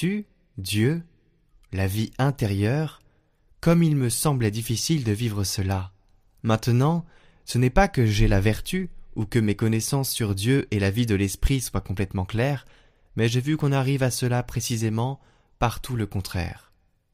Dieu, la vie intérieure, comme il me semblait difficile de vivre cela. Maintenant, ce n'est pas que j'ai la vertu, ou que mes connaissances sur Dieu et la vie de l'esprit soient complètement claires, mais j'ai vu qu'on arrive à cela précisément par tout le contraire,